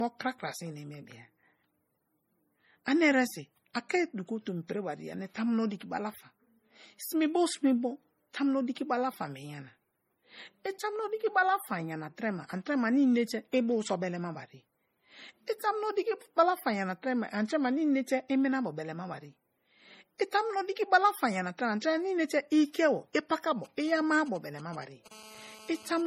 gbonu krakra so inate mie bia ane oresin a ke dugo tomi piri wariye ane tamudiki balafa since iro simebo tamuno diki balafa mie yana i tamu diki balafa yana tre me ane inate ibu so belemawariye i tamuno diki balafa yana treme ani treme ane inate iminabo belema ba re, i tamuno diki balafa yana treme ani treme ane inate ikiabo, ipakabo i ama-abo belema bariye, i tamuno